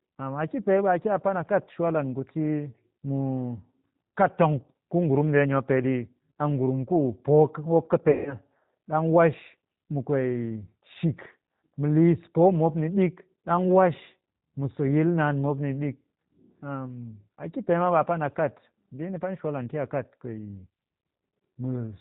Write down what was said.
A ki pee ɓe a kat pan shwal an ku ti mu kat tong ku ngurun ndeeni peeɗi a ngurum ku poo mop kipee Ɗang wash mu kwee shik mu liis poo mu mop ni ɗik. Ɗang wash mu soyil naan mu mop ni ɗik. a ki pee ma ɓe a pan a kat mbii ni pan shwal an ti a kat kwee mu